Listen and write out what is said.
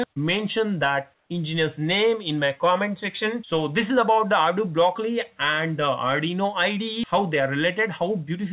Mention that engineer's name in my comment section. So this is about the Arduino Blockly and the uh, Arduino IDE, how they are related, how beautifully